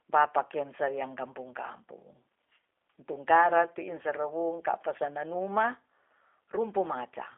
Bapakensia kawuang kampung-kampung tungkara tiin serowung kapa sananuma rumpu macang